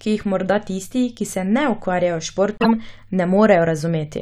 ki jih morda tisti, ki se ne ukvarjajo s športom, ne morejo razumeti.